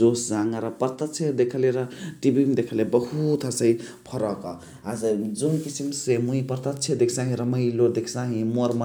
जोस जाँगर प्रत्यक्ष देखले र टिभीमा देखले बहुत हसइ फरक । हसे जुन किसिमसे मुइ प्रत्यक्ष देखसही रमाइलो देखसाही मोर